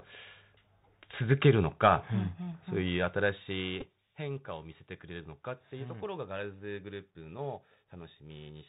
続けるのか、うん、そういう新し変化を見せてくれるのかっていうところがガールズグループの楽しみにし